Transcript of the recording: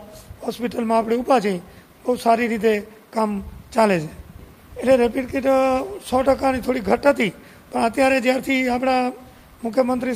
હોસ્પિટલમાં આપણે ઊભા છીએ બહુ સારી રીતે કામ ચાલે છે એટલે રેપિડ કિટ સો ટકાની થોડી ઘટ હતી પણ અત્યારે જ્યારથી આપણા મુખ્યમંત્રી